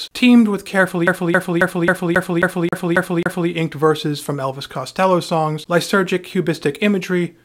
teemed with carefully inked verses from Elvis Costello songs, lysergic cubistic imagery,